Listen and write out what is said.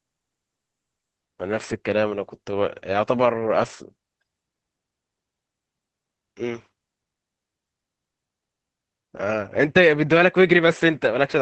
نفس الكلام انا كنت ب- يعتبر أس... مم. اه انت بيدوها لك ويجري بس انت مالكش